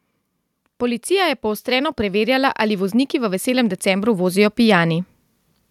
Policija je poostreno preverjala, ali vozniki v veselem decembru vozijo pijani.